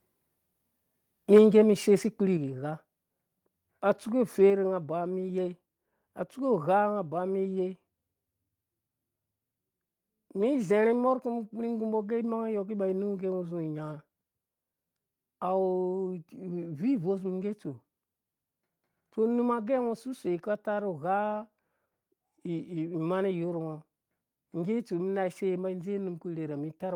ngga mum sei kpurhi gha atsuke ufer nga ba mi yei a tsuke ugha ngaba mi yei nu zarha imowurkpirhi nggu mgo gɛ imeang. yɔ zi nynga awu vivoish mum ngga tsu unum agɛ ngɔ sisei kata nu gha imani yɔrh ngɔ ngge tsu mum na sei mba dze unum kpu rhirha mum itarh